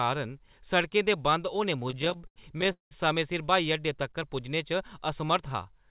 कारण सड़कें दे बंद होने मूजब में समें सिर ब्हाई अड्डे तक्कर पुज्जने च असमर्थ हा